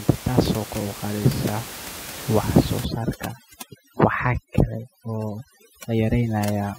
taasoo kor u qaadaysa wax-soosaarka. Waxaa kale oo la yareeyaa